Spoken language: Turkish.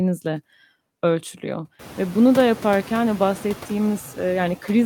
ettiğinizle ölçülüyor. Ve bunu da yaparken hani, bahsettiğimiz e, yani kriz